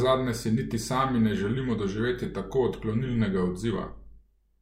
nazadnje si niti sami ne želimo doživeti tako odklonilnega odziva!